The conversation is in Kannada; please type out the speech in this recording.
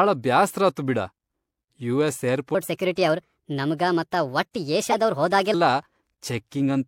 ಬ್ಯಾಸ್ರಾತು ಬಿಡ.. ಯು.ಎಸ್. ಏರ್ಪೊರ್ಟ್ ಸೆಕ್ಯುರಿಟಿಯವ್ರ್ ನಮ್ಗ ಮತ್ತ ವಟ್ಟ್ ಏಷ್ಯಾದವ್ರ್ ಹೋದಾಗೆಲ್ಲಾ ಚೆಕ್ಕಿಂಗ್ ಅಂತ